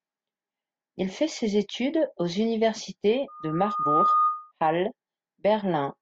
Il fait ses études aux universités de Marbourg, Halle, Berlin